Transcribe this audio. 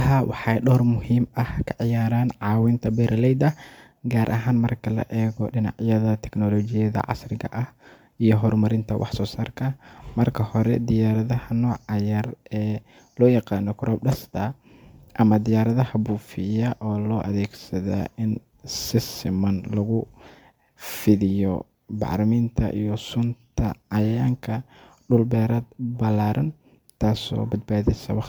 waxay door muhiim ah ka ciyaaraan caawinta beeraleyda, gaar ahaan marka laga eego dhinacyada tiknoolajiyada casriga ah iyo horumarinta wax soo saarka. Marka hore, diyaaradaha nooca yar ee loo yaqaan crop duster ama diyaaradaha buufiya ayaa loo adeegsadaa in si siman loogu fidiiyo bacriminta iyo sunta cayayaanka dhul beereed ballaaran, taasoo badbaadisa